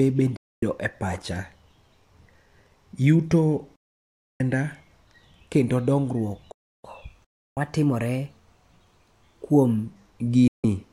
bende biro e pacha. Yuto omenda kendo dongruok matimore kuom gini.